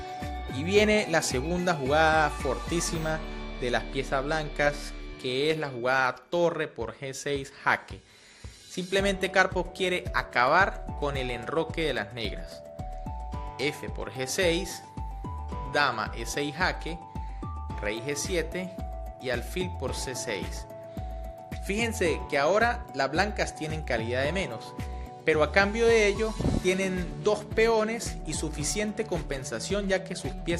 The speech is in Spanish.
y viene la segunda jugada fortísima de las piezas blancas que es la jugada torre por g6 jaque. Simplemente Karpov quiere acabar con el enroque de las negras. F por g6, dama e6 jaque, rey g7 y alfil por C6. Fíjense que ahora las blancas tienen calidad de menos, pero a cambio de ello tienen dos peones y suficiente compensación ya que sus piezas